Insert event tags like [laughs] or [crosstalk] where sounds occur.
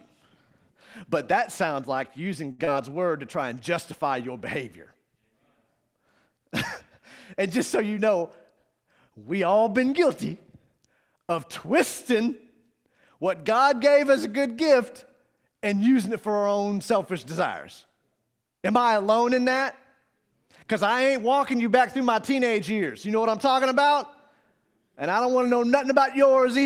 but that sounds like using God's word to try and justify your behavior. [laughs] and just so you know, we all been guilty of twisting what God gave as a good gift and using it for our own selfish desires. Am I alone in that? Because I ain't walking you back through my teenage years. You know what I'm talking about? And I don't want to know nothing about yours